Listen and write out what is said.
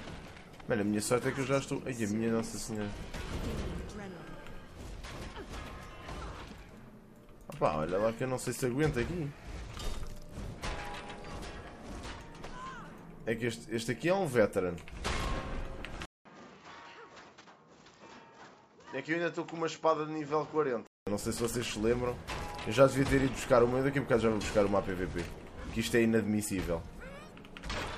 Mano, a minha sorte é que eu já estou... Ai, a minha Nossa Senhora. Opa, olha lá que eu não sei se aguenta aqui. É que este, este aqui é um veteran. É que eu ainda estou com uma espada de nível 40. Eu não sei se vocês se lembram. Eu já devia ter ido buscar uma, meu daqui a bocado já vou buscar uma PVP. Que isto é inadmissível.